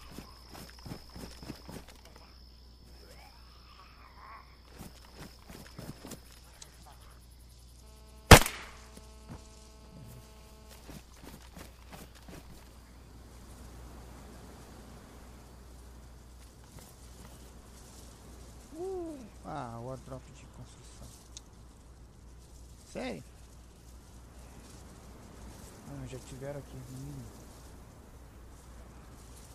o drop de construção. Sério? Ah, já tiveram aqui vindo.